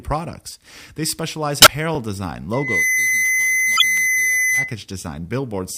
products. They specialize apparel design, logos, business cards, marketing materials, package design, billboard